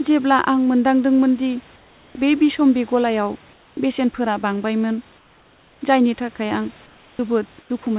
जेब्ला आं मोनदांदोंमोन दि बे बिसम्बि गलायाव बेसेनफोरा बांबायमोन, जायनि थाखाय आं जोबोद दुखु